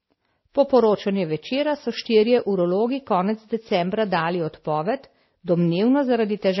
Po poročanju Večera so štirje urologi konec decembra dali odpoved, domnevno zaradi